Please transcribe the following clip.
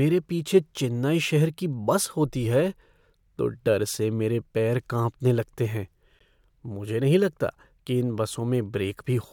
मेरे पीछे चेन्नई शहर की बस होती है तो डर से मेरे पैर काँपने लगते हैं। मुझे नहीं लगता कि इन बसों में ब्रेक भी